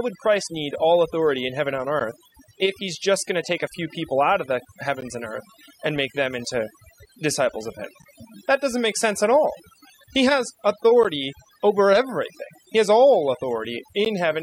would Christ need all authority in heaven and earth if he's just going to take a few people out of the heavens and earth and make them into disciples of him? Mm-hmm. That doesn't make sense at all. He has authority over everything, he has all authority in heaven